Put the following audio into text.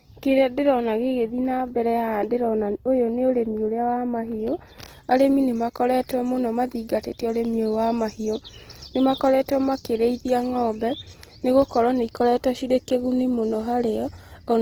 Kĩrĩa ndĩrona gĩgĩthiĩ na mbera haha ndĩrona ũyũ nĩ ũrĩmi ũrĩa wa mahiũ, arĩmĩ nĩ makoretwo mũno mathingatĩte ũrĩmi ũyũ wa mahiũ. Nĩ makoretwo makĩrĩithia ng'ombe, nĩ gũkorwo nĩ ikoretwoc irĩ kĩguni mũno harĩo, ona